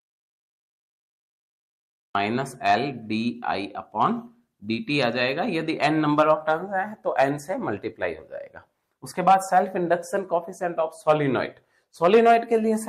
minus L D I upon D T आ जाएगा यदि एन नंबर ऑफ टर्म्स है तो एन से मल्टीप्लाई हो जाएगा उसके बाद self induction coefficient of solenoid solenoid के लिए